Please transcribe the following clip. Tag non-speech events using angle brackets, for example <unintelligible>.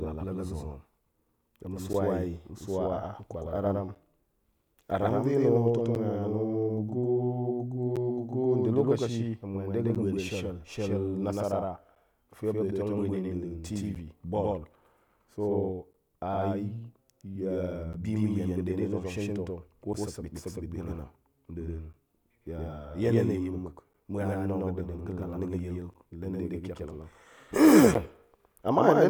ga̱n lap la ga̱ zoom ɗe ma̱ swa i, ma̱ swa a, ma̱ kwal aram, aram nɗe na̱ ho tong ma̱an i ga̱ gwoo, ga̱ gwoo, ga̱ gwoo, nda̱ lokashi ma̱ ma̱en de ga̱n ɓa̱en shel, shel nasara ga̱fe muop ɗe tong ɓuen i nɗin tv, ball, so a <unintelligible> bi ma̱ yen ga̱ ɗe na̱ tong shin ta̱ ko sek ɓit, sek ɓit ga̱nang nɗin, <hesitation> yeneyi muk ma̱an na̱ ga̱nena̱, ga̱lang na̱ ga̱ yil hen la nɗe ga̱ ƙiaklang <noise> ama hen la